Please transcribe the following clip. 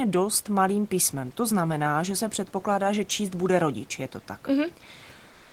dost malým písmem. To znamená, že se předpokládá, že číst bude rodič, je to tak. Mm-hmm.